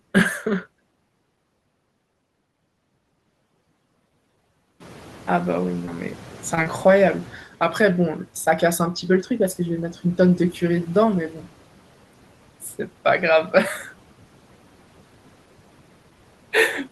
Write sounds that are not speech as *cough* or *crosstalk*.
*laughs* Ah bah oui, non mais c'est incroyable. Après, bon, ça casse un petit peu le truc parce que je vais mettre une tonne de curry dedans, mais bon, c'est pas grave. *laughs*